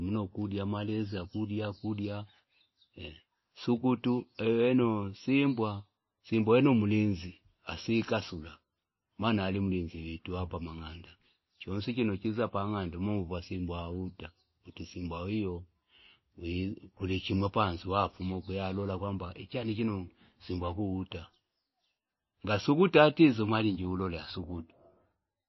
akulya malezi akulya akulya sukutu, simbwa wene umulinzi asikosu la maana ali mulinzi wifu wa pamang'anda chonsi chino chiza pang'inda umuvywa simbwawauta uti simbwa wiyo kulichimwipanzi uwafuma kuyalola kwamba ichosi chino simbwa akuuta nga asukutu umalinji ulole asukutu.